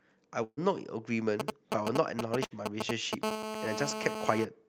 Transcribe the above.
I would nod in agreement but I would not acknowledge my relationship and I just kept quiet